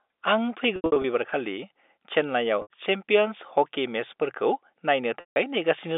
आं फैगौ रबिबारखालि चेन्नाईआव चैम्पियन्स हकी मेचफोरखौ नायनो थाखाय नेगासिनो